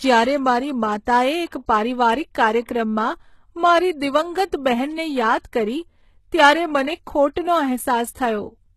જ્યારે મારી માતાએ એક પારિવારિક કાર્યક્રમમાં મારી દિવંગત બહેનને યાદ કરી ત્યારે મને ખોટનો અહેસાસ થયો.